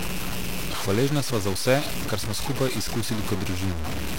Hvaležna sva za vse, kar smo skupaj izkusili kot družina.